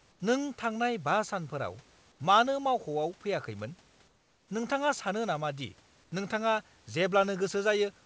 नों थांनाय 5 सानफोराव मानो मावख'आव फैयाखैमोन? नोंथाङा सानो नामा दि नोंथाङा जेब्लानो गोसो जायो